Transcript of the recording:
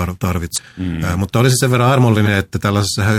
tar- tarvitsemaan. mm. ää, mutta olisin sen verran armollinen, että tällaisessa